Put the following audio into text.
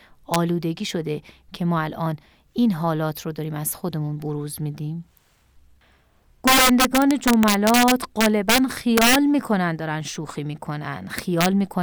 آلودگی شده که ما الان این حالات رو داریم از خودمون بروز میدیم؟ گویندگان جملات غالبا خیال میکنن دارن شوخی میکنن خیال میکنن